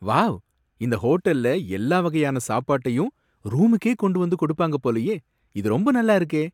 Wow! இந்த ஹோட்டல்ல எல்லா வகையான சாப்பாட்டையும் ரூமுக்கே கொண்டு வந்து கொடுப்பாங்க போலயே, இது ரொம்ப நல்லாருக்கே!